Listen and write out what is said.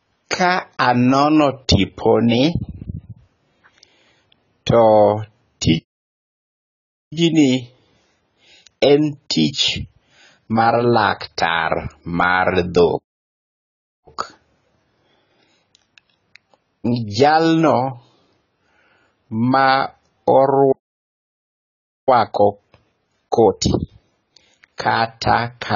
Ka anono tiponi, to tijni en tich mar laktar mar dhok. Jalno ma orwako koti kata